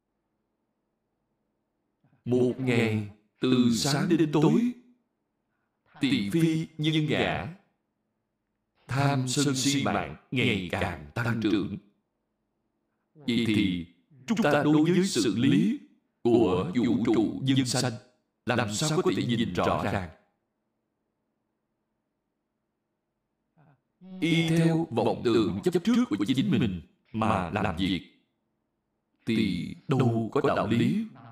một ngày từ sáng đến tối tỳ phi nhân ngã tham sân si mạng ngày càng tăng trưởng vậy thì chúng ta đối với sự lý của vũ trụ dân sanh làm sao có thể nhìn rõ ràng y theo vọng tượng chấp trước của chính mình mà làm việc thì đâu có đạo lý